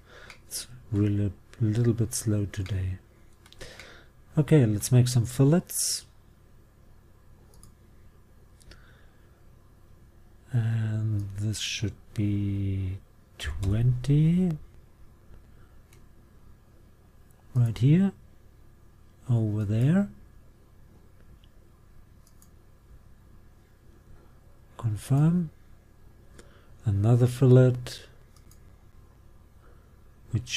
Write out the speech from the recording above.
it's really a little bit slow today okay let's make some fillets this should be 20 right here over there confirm another fillet which